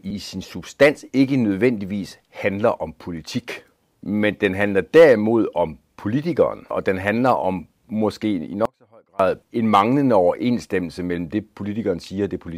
i sin substans ikke nødvendigvis handler om politik, men den handler derimod om politikeren, og den handler om måske i nok grad en manglende overensstemmelse mellem det, politikeren siger og det,